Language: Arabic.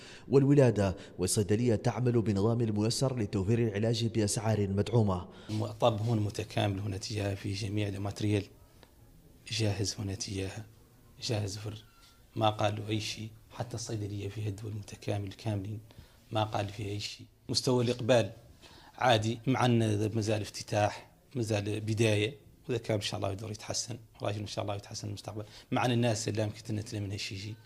والولادة والصيدلية تعمل بنظام الميسر لتوفير العلاج بأسعار مدعومة المعطب هون متكامل هنا تجاه في جميع الماتريال جاهز هنا تجاه جاهز فر ما قالوا أي شيء حتى الصيدلية فيها الدول متكامل كاملين ما قال فيها أي شيء مستوى الإقبال عادي مع أن مازال افتتاح مازال بداية وإذا كان إن شاء الله يقدر يتحسن راجل إن شاء الله يتحسن المستقبل مع أن الناس اللي ممكن من هالشيء شيء شيء